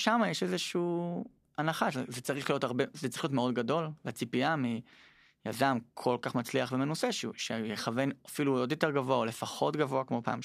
שם יש איזשהו הנחה שזה צריך להיות הרבה זה צריך להיות מאוד גדול לציפייה מיזם כל כך מצליח ומנוסה שהוא שיכוון אפילו עוד יותר גבוה או לפחות גבוה כמו פעם